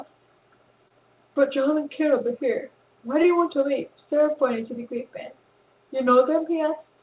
house. But John and Caleb are here. Why do you want to leave? Sarah pointed to the Greek man. You know them? he asked.